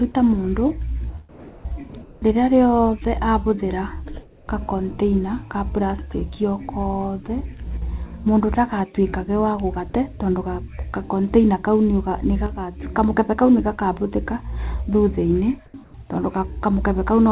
mũndũ rĩrĩa rĩothe abũthĩta ga container ga puracitĩki ogothe, mũndũ ndagatuĩkage wagũgate, tondũ ga container kau, kamũkebe nĩgakabũthĩka thutha-inĩ. Tondũ kamũkebe kau